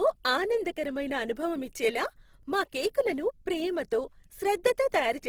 ఆనందకరమైన అనుభవం ఇచ్చేలా, మా కేకులను ప్రేమతో, శ్రద్ధతో తయారు